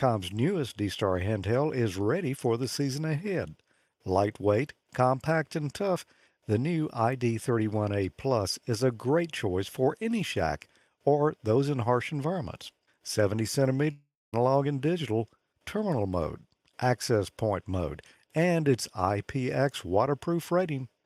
ICOM's newest D Star handheld is ready for the season ahead. Lightweight, compact, and tough, the new ID31A Plus is a great choice for any shack or those in harsh environments. 70 centimeters analog and digital, terminal mode, access point mode, and its IPX waterproof rating.